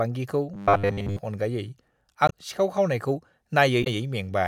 फालांगिखौ बारायनायनि अनगायै सिखाव खावनायखौ नाययै नाययै मेंबाय।